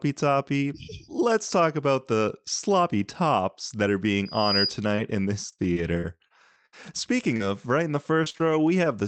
Toppy. Let's talk about the sloppy tops that are being honored tonight in this theater. Speaking of, right in the first row, we have the